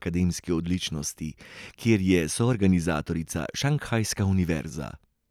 akademski odličnosti, kjer je soorganizatorica šanghajska univerza.